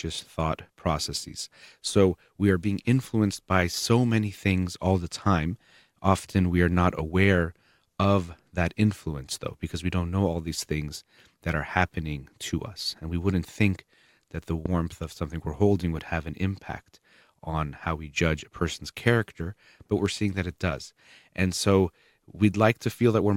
thought processes. So, we are being influenced by so many things all the time. Often, we are not aware of that influence, though, because we don't know all these things that are happening to us. And we wouldn't think that the warmth of something we're holding would have an impact on how we judge a person's character, but we're seeing that it does. And so we'd like to feel that we're